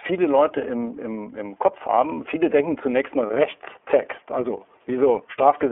viele Leute im, im, im Kopf haben. Viele denken zunächst mal Rechtstext, also wie so